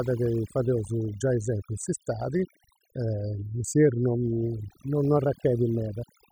chi fadeus giai sempri in s'istadi, in s'ierru non non arrechedidi meda.